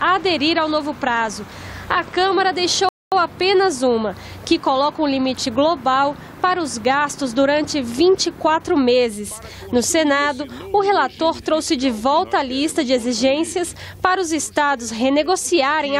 aderir ao novo prazo. A Câmara deixou apenas uma, que coloca um limite global para os gastos durante 24 meses. No Senado, o relator trouxe de volta a lista de exigências para os estados renegociarem